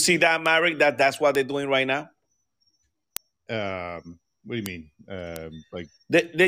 see that, Maverick? That that's what they're doing right now. Um, what do you mean? Um, like they, they're